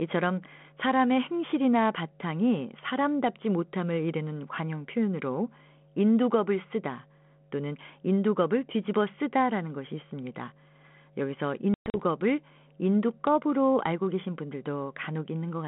이처럼 사람의 행실이나 바탕이 사람답지 못함을 이르는 관용 표현으로 인두겁을 쓰다 또는 인두겁을 뒤집어 쓰다라는 것이 있습니다. 여기서 인두겁을 인두겁으로 알고 계신 분들도 간혹 있는 것